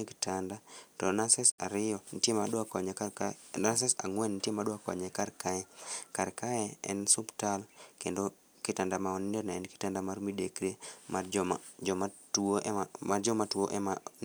e kitanda to nurses ang'wen ntie madwakonye karkae, karkae en suptal kendo kitanda ma onindeno en kitanda mar midekre ma joma tuo ema